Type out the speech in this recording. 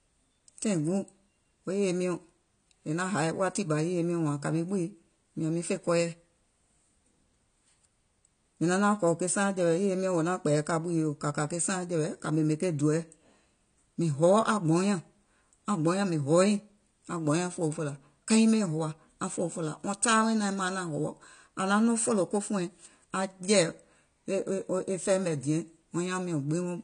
Tàìŋ guùŋ è naŋ hàì wati bà wo yèye miɔ̀ŋ naim woò wààŋ kàwì ɓɔ̀i, mìàŋ miŋ fè kɔɔyɛ. Mìŋ naŋ naàŋ kɔ̀ ke saaàŋ jɛ̀wɛ̀, wo yèye miɔ̀ŋ naàŋ kpɛ̀ɛ̀yɛ̀ kà ɓùi yèo, kà kà ke saaàŋ jɛ̀wɛ̀ kà ɓèmè ke dùòɛ mìŋ hɔwɔ aŋ gbɔuŋ nyàŋ, aŋ gbɔuŋ nyȧŋ mìŋ hɔ̀wɔ̀ nyiìŋ, aŋ gbɔuŋ fòo fòlà, ka nyiŋ ɓɛìŋ hɔ̀wà, aŋ fòo fòlà, wɔŋ taai wɛɛ̀ŋ naàŋ maaŋ naàŋ hɔ̀wɔ̀, àŋ naŋ fòlò ko fùùiŋ àŋ jɛ̀ì fɛɛ̀ mɛ̀ diɛŋ, wɔŋ nyaàŋ miɔ̀ŋ gbiŋ wɔŋ